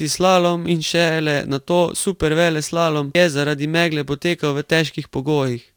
slalom in šele nato superveleslalom, ki je zaradi megle potekal v težkih pogojih.